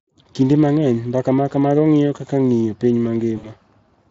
Kinde mang�eny. mbaka ma kamago ng�iyo kaka ng�iyo piny mangima.